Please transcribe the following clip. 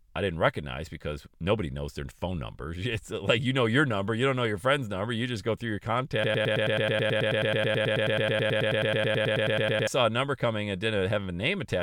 I didn't recognize because nobody knows their phone numbers, it's like you know your number, you don't know your friend's number. You just go through your contacts saw a number coming and didn't have a name attached